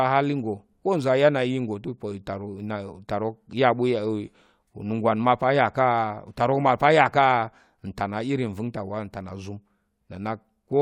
ahali nggo, ko nza̱ ayanani ununggwan mal pa̱ a yà ká̱ a utarok mal pa̱ a yà ka̱ a ntán airi nva̱ng ta, nna nak ko